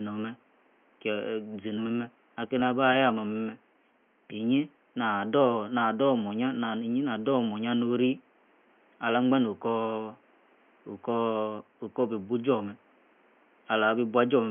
zinome allimeme akine aba yah ameme keyi na-ado moyah iyi na-ado moga nori ala-agba noko bi bu jume ala-abi aju